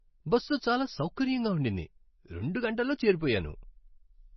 Bus చాలా సౌకర్యంగా ఉండింది, రెండు గంటల్లో చేరిపోయాను.